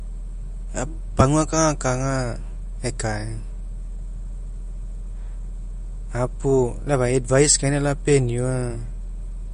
a pagua kagakaga ekaega gapuo lau efau advice gaina lapenio aga